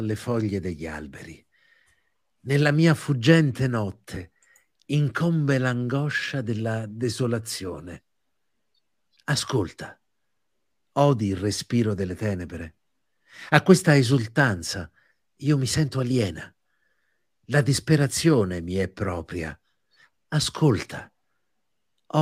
alle foglie degli alberi. Nella mia fuggente notte incombe l'angoscia della desolazione. Ascolta, odi il respiro delle tenebre. A questa esultanza io mi sento aliena. La disperazione mi è propria. Ascolta,